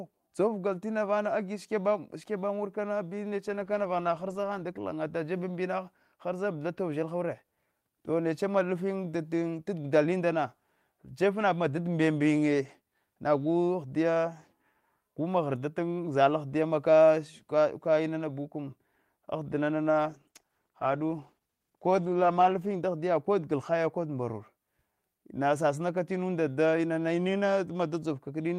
dzogol tinana vana agi shikeban wurkana benechna kanava har za da kalghannya taghan jefdanbibina harzal vashata bul ushindura neche mahiyin dandahindoma jefnamaf mbembrinyin nagu ahdiya magu ghrdata zhal ahidiya maka sui nana bukan ahdina hadu ko davumus lafthin dahdiya ko dihaya ko ta mboror nasasina tinunla da inana ina inana dadorvakdi